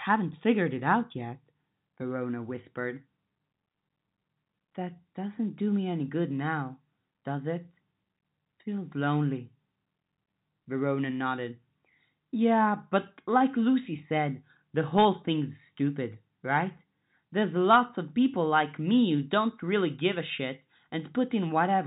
haven't figured it out yet, Verona whispered. That doesn't do me any good now, does it? Feels lonely. Verona nodded. Yeah, but like Lucy said, the whole thing's stupid, right? There's lots of people like me who don't really give a shit and put in whatever.